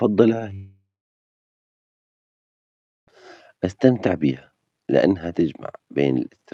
أنني في عمان، لأن هذا المكان يتميز بجمال